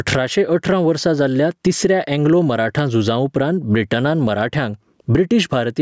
अठराशें अठरा वर्सा जाल्ल्या तिसऱ्या अँग्लो मराठा झुजा उपरांत ब्रिटनान मराठ्यांक, ब्रिटीश भारतीय